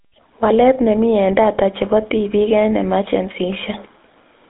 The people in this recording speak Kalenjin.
Walet nemitei eng data chebo tibiik eng emergencies